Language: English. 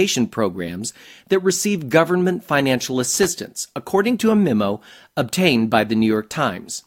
programs that receive government financial assistance, according to a memo obtained by the New York Times.